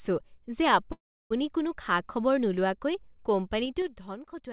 হৈছোঁ যে আপুনি কোনো খা খবৰ নোলোৱাকৈ কোম্পানীটোত ধন